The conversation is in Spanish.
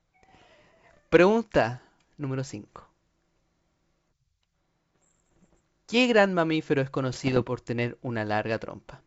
Pregunta número 5. ¿Qué gran mamífero es conocido por tener una larga trompa?